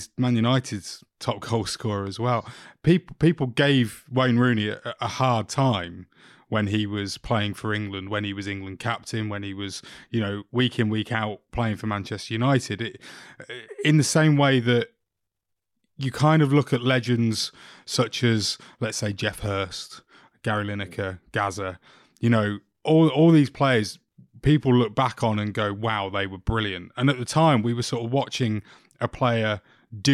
Man United's top goal scorer as well. People people gave Wayne Rooney a, a hard time when he was playing for England, when he was England captain, when he was you know week in week out playing for Manchester United. It, uh, in the same way that you kind of look at legends such as let's say Geoff Hurst, Gary Lineker, Gazza you know, all all these players people look back on and go, wow, they were brilliant. And at the time, we were sort of watching a player do